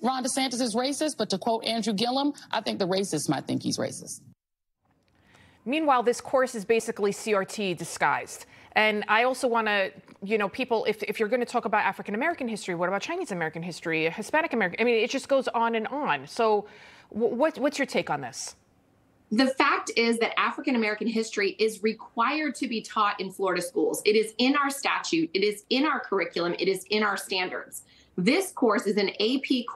Ron DeSantis is racist, but to quote Andrew Gillum, I think the racist might think he's racist. Meanwhile, this course is basically CRT disguised. And I also want to, you know, people, if, if you're going to talk about African American history, what about Chinese American history, Hispanic American? I mean, it just goes on and on. So, what, what's your take on this? The fact is that African American history is required to be taught in Florida schools. It is in our statute, it is in our curriculum, it is in our standards. This course is an AP